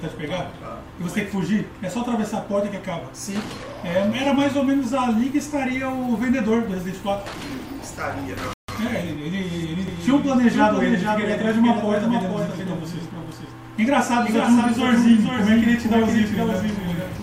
te pegar ah. e você tem que fugir, é só atravessar a porta que acaba. Sim. É, era mais ou menos ali que estaria o vendedor do Resident 4. Estaria, não. Né? É, ele, ele, ele tinha planejado ele, ele ficaria atrás de uma porta vendendo os itens pra vocês. Engraçado, só tinha um visorzinho, como é que ele ia te dar os itens, né?